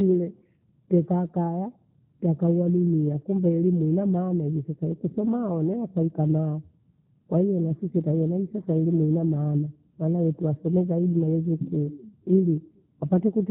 shule. Tekaa kaya takaumia, kumbe elimu ina maana hivi sasa wekesoma waneofanika naa. Kwahiyo na sisi tawa naiteka elimu ina maana. Wana wetu wasome zaidi na waweze ku- kithi, wapate